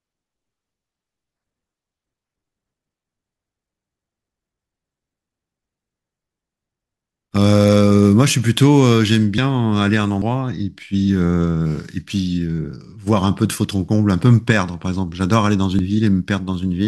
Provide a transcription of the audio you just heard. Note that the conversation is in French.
Euh, moi, je suis plutôt, euh, j'aime bien aller à un endroit et puis euh, et puis euh, voir un peu de fond en comble, un peu me perdre, par exemple. J'adore aller dans une ville et me perdre dans une ville,